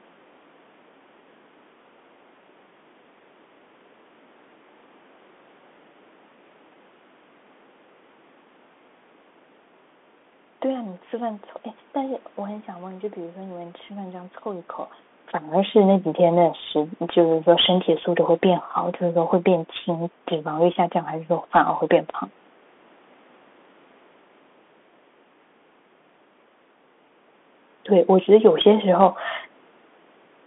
对啊，你吃饭凑，哎，但是我很想问，就比如说你们吃饭这样凑一口，反而是那几天的食，就是说身体素质会变好，就是说会变轻，脂肪率下降，还是说反而会变胖？对，我觉得有些时候。